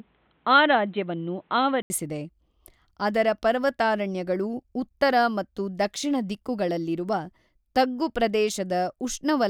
ಆ ರಾಜ್ಯವನ್ನು ಆವರಿಸಿದೆ; ಅದರ ಪರ್ವತಾರಣ್ಯಗಳು ಉತ್ತರ ಮತ್ತು ದಕ್ಷಿಣ ದಿಕ್ಕುಗಳಲ್ಲಿರುವ ತಗ್ಗು ಪ್ರದೇಶದ ಉಷ್ಣವಲಯದ